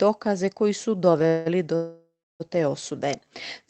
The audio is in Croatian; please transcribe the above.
dokaze koji su doveli do te osude.